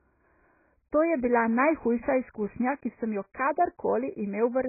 To je bila najhujša izkušnja, ki sem jo kadarkoli imel v